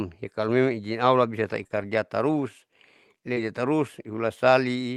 kalomemang ijin allah bisataikara itarus hula sali